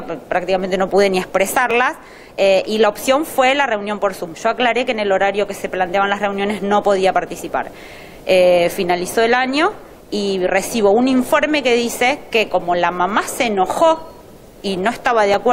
prácticamente no pude ni expresarlas, eh, y la opción fue la reunión por Zoom. Yo aclaré que en el horario que se planteaban las reuniones no podía participar. finalizó el año, y recibo un informe que dice que como la mamá se enojó y no estaba de